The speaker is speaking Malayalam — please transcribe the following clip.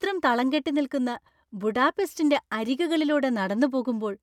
തളംകെട്ടി നിൽക്കുന്ന ബുഡാപെസ്റ്റിൻ്റെ അരികുകളിലൂടെ നടന്നുപോകുമ്പോൾ